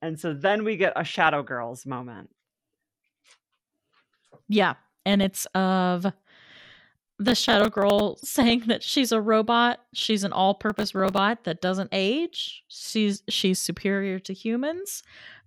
And so then we get a Shadow Girls moment. Yeah. And it's of the Shadow Girl saying that she's a robot. She's an all-purpose robot that doesn't age. She's she's superior to humans,